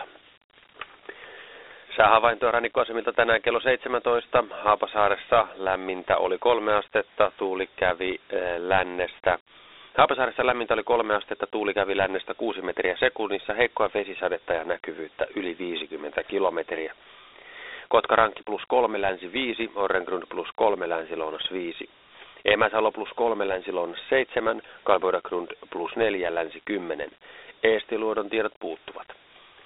Säähavaintoja rannikkoasemilta tänään kello 17. Haapasaaressa lämmintä oli kolme astetta, tuuli kävi eh, lännestä. Haapasaaressa lämmintä oli kolme astetta, tuuli kävi lännestä 6 metriä sekunnissa, heikkoa vesisadetta ja näkyvyyttä yli 50 kilometriä. Kotkarankki plus 3 länsi 5, Orrengrund plus 3 länsi lounas 5. Ehmäsalo plus kolme länsilon seitsemän, Kalvoidagrund plus neljä länsi kymmenen. Eestiluodon tiedot puuttuvat.